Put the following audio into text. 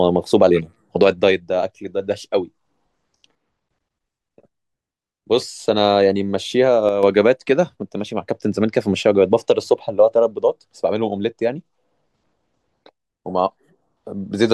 ما- مغصوب علينا موضوع الدايت ده اكل ده دهش قوي بص انا يعني ممشيها وجبات كده كنت ماشي مع كابتن زمان كده فمشيها وجبات بفطر الصبح اللي هو ثلاث بيضات بس بعملهم اومليت يعني ومع بزيت